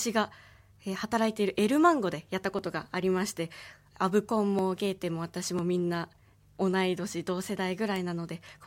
が、え働いているエルマンゴでやったことがありましてアブコンもゲーテも私もみんな同い年同世代ぐらいなので